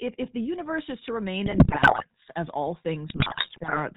if, if the universe is to remain in balance, as all things must, there are